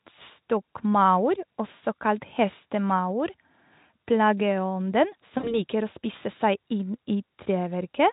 stokkmaur, også kalt hestemaur, plageånden som liker å spise seg inn i treverket?